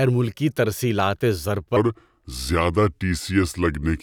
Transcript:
ملکی ترسیلاتِ زر پر زیادہ ٹی سی ایس لگنے